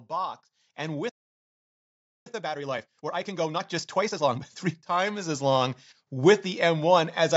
box and with the battery life where I can go not just twice as long, but three times as long with the M1 as